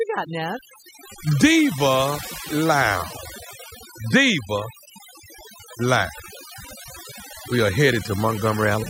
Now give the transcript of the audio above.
you got, Neff? Diva Lounge. Diva Lounge. We are headed to Montgomery,